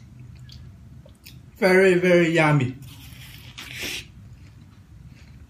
Very, very yummy.